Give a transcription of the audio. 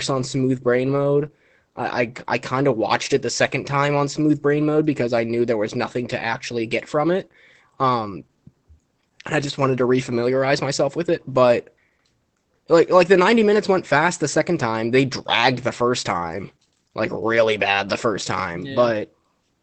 on smooth brain mode I, I, kind of watched it the second time on smooth brain mode because I knew there was nothing to actually get from it. Um, and I just wanted to refamiliarize myself with it. But like like the 90 minutes went fast the second time. They dragged the first time, like really bad the first time. Yeah. But